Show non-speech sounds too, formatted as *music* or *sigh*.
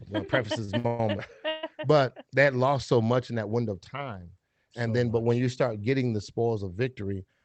So I'm going to preface this moment. *laughs* But that lost so much in that window of time. And so then, much. but when you start getting the spoils of victory,